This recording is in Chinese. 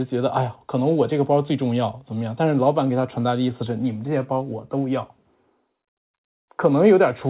觉得，哎呀，可能我这个包最重要，怎么样？但是老板给他传达的意思是，你们这些包我都要，可能有点出